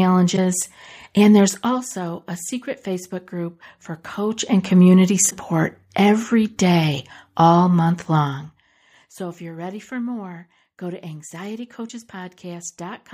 challenges. And there's also a secret Facebook group for coach and community support every day, all month long. So if you're ready for more, go to anxietycoachespodcast.com